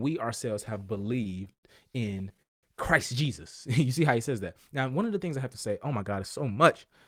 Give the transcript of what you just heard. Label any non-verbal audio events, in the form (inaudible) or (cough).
we ourselves have believed in Christ Jesus. (laughs) you see how he says that. Now, one of the things I have to say, oh my God, it's so much.